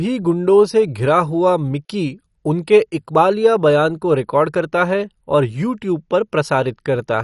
गुंडों से घिरा हुआ मिकी उनके इक़बालिया बयान को रिकॉर्ड करता है और यूट्यूब पर प्रसारित करता